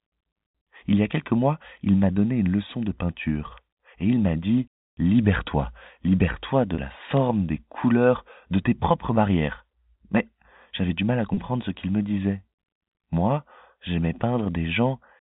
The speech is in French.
Il y a quelques mois, il m'a donné une leçon de peinture, et il m'a dit Libère-toi, libère-toi de la forme, des couleurs, de tes propres barrières. Mais j'avais du mal à comprendre ce qu'il me disait. Moi, j'aimais peindre des gens